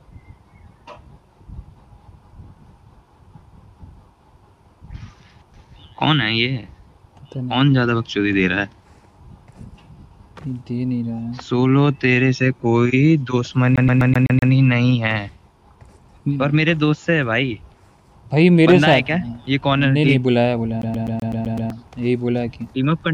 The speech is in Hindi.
कौन है ये कौन ज्यादा बकचोदी दे रहा है दे नहीं रहा है सोलो तेरे से कोई दुश्मनी नहीं है पर मेरे दोस्त से है भाई भाई मेरे साथ है क्या ये कौन है नहीं नहीं बुलाया बुलाया यही बोला कि टीम अप